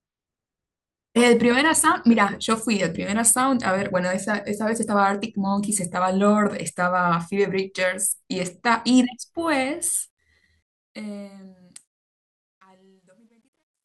Eh, El primer Sound, mira, yo fui el primer Sound, a ver, bueno, esa, esa vez estaba Arctic Monkeys, estaba Lord, estaba Phoebe Bridgers y está, y después, em, al 2023,